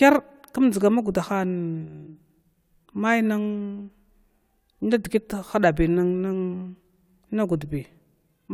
kyar kmdʒga ma gudahan may nndigit nngudbi